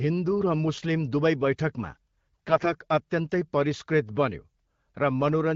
हिन्दू र मुस्लिम दुवै बैठकमा कथक अत्यन्तै परिष्कृत बन्यो र